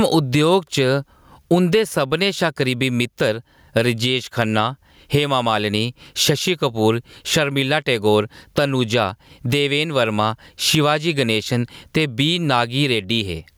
उद्योग च उंʼदे सभनें शा करीबी मित्तर राजेश खन्ना, हेमा मालिनी, शशि कपूर, शर्मिला टैगोर, तनुजा, देवेन वर्मा, शिवाजी गणेशन ते बी. नागी रेड्डी हे।